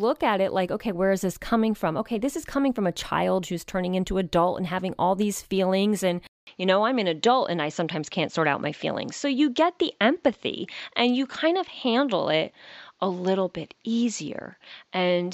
look at it like, okay, where is this coming from? Okay, this is coming from a child who's turning into adult and having all these feelings. And, you know, I'm an adult and I sometimes can't sort out my feelings. So, you get the empathy and you kind of handle it a little bit easier. And